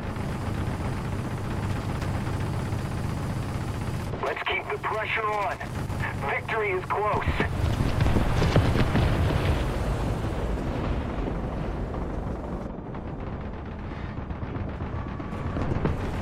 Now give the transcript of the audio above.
Let's keep the pressure on. Victory is close.